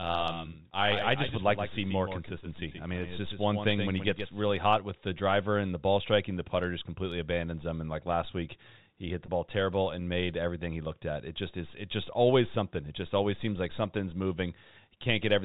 Um, I, I just would like to see more consistency. I mean, it's just one thing when he gets really hot with the driver and the ball striking, the putter just completely abandons him. And like last week, he hit the ball terrible and made everything he looked at. It just is. It just always something. It just always seems like something's moving. He can't get everything